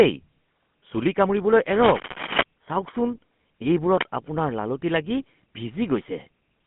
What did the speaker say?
হেই! চুলি কামুৰিবলৈ এৰক। চাওকচোন, এইবোৰত আপোনাৰ লালটি লাগি ভিজি গৈছে।